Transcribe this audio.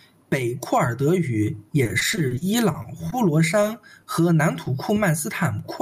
北库尔德语也是伊朗呼罗珊和南土库曼斯坦库